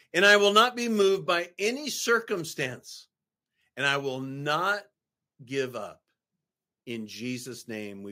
and I will not be moved by any circumstance, and I will not give up. In Jesus' name we